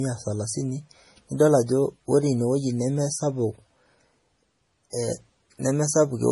bei. nemesapuk